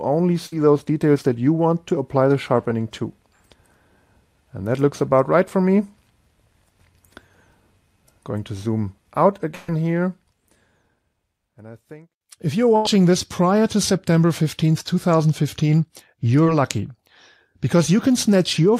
only see those details that you want to apply the sharpening to. And that looks about right for me. Going to zoom out again here. And I think if you're watching this prior to September 15th, 2015, you're lucky because you can snatch your